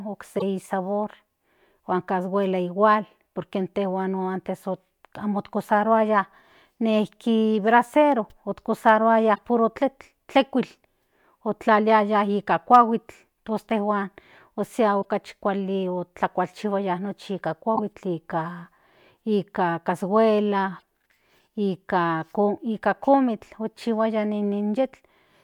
okse ni sabor huan cashuela igual por que intejuan ntes amo usaruaya nejk brasero okasaruaya puro tletl tlekuil otaliaya nika tlahuitl tos intjuan okachi kuali otikchihuaya nochi nika kuahuil nika cashuela nika komikl okchihuaya in yetl